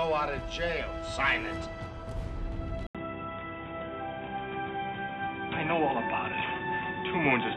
out of jail. Sign it. I know all about it. Two Moons has